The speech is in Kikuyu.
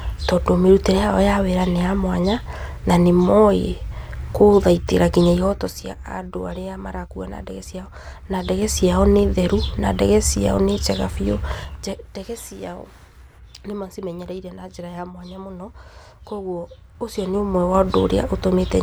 tondũ mĩrutĩre yao ya wĩra nĩ ya mwanya na nĩ mowĩ gũthaitĩra nginya ihoto cia andũ arĩa marakua na ndege, na ndege ciao nĩ theru na ndege ciao nĩ njega biũ, ndege ciao nĩ macimenyereire na njĩra ya mwanya mũno kogwo ũcio nĩ ũndũ ũmwe wa ũndũ ũrĩa ũtũmĩte